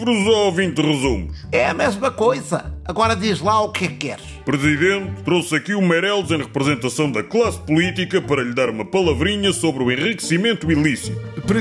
ou 20 resumos? É a mesma coisa. Agora diz lá o que é que queres. Presidente, trouxe aqui o Meirelles em representação da classe política para lhe dar uma palavrinha sobre o enriquecimento ilícito.